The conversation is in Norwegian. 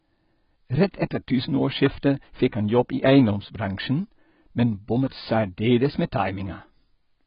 Rett etter tusenårsskiftet fikk han jobb i eiendomsbransjen - men bommet særdeles med timinga.